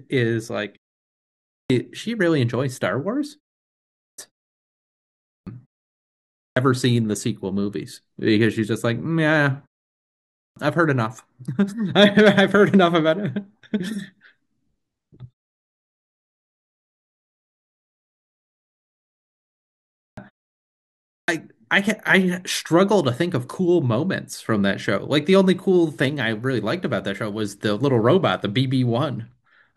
is like really she really enjoys Star Wars, never seen the sequel movies because she's just like, yeah, I've heard enough. I've heard enough about it. I I can I struggle to think of cool moments from that show. Like the only cool thing I really liked about that show was the little robot, the BB-1.